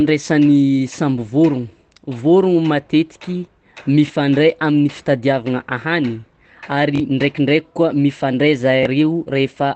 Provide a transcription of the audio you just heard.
ifandraisan'ny samby vôrogno: vôrogno matetiky mifandray fitadiavagna ahanigny, ary ndraikindraiky koa mifandray zahay-reo rehaifa